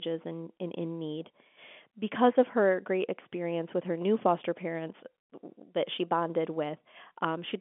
and, and in need. Because of her great experience with her new foster parents that she bonded with, um, she'd